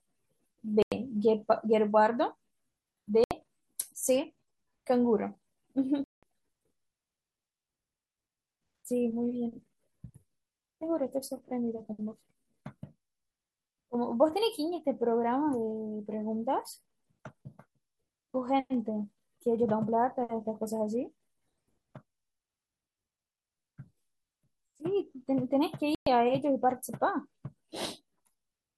B, guepa- guepardo, D, C, canguro. Sí, muy bien. Seguro, estoy sorprendida con vos. Como vos tenés que ir a este programa de preguntas tu gente que ellos dan plata, estas cosas así. Sí, ten- tenés que ir a ellos y participar.